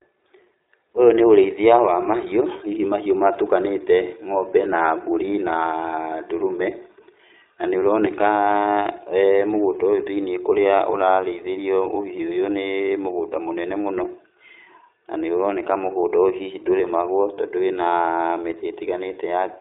Ũyũ nĩ ũrĩithia wa mahiũ, hihi mahiũ matukanĩte ng'ombe na mbũri na ndũrũme, na nĩũroneka mũgũnda thĩiniĩ kũrĩa ũrarĩithĩrio ũhiũ ũyũ nĩ mũgũnda mũnene mũno. Na nĩũroneka mũgũnda ũyũ hihi ndũrĩmagwo tondũ wĩna mĩtĩ ĩtiganĩte ya